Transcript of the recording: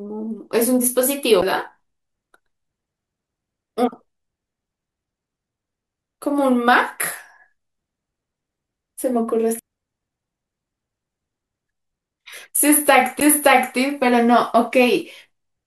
mu- Es un dispositivo, ¿verdad? Un- Como un Mac, se me ocurre hasta Sí está activo, pero no, ok.